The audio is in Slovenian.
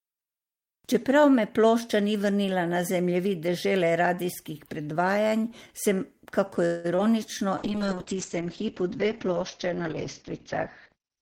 Čeprav me plošča ni vrnila na zemljevid dežele radijskih predvajanj, sem, kako ironično, imel v tistem hipu dve plošči na lestvicah.